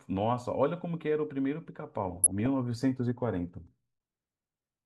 nossa, olha como que era o primeiro pica-pau, 1940.